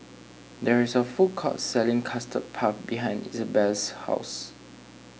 there is a food court selling Custard Puff behind Izabelle's house